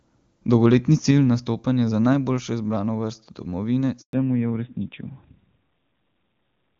Dolgoletni cilj, nastopanje za najboljšo izbrano vrsto domovine, se mu je uresničil.